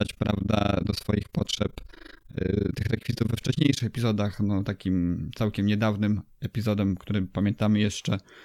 prawda, do swoich potrzeb e, tych rekwizytów we wcześniejszych epizodach. No, takim całkiem niedawnym epizodem, którym pamiętamy jeszcze